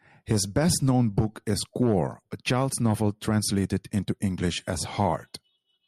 His best-known book is "Cuore", a children's novel translated into English as "Heart".